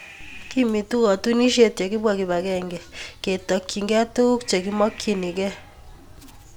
Kimiitu katunisiet ye kibwaa kip agenge ketokchigeei tuguk che kimokchinigeei